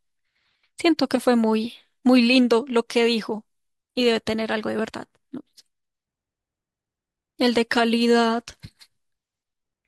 Siento que fue muy, muy lindo lo que dijo y debe tener algo de verdad, ¿no? El de calidad.